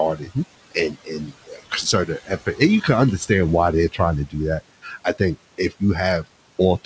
started mm-hmm. and and uh, concerted effort. And you can understand why they're trying to do that. I think if you have all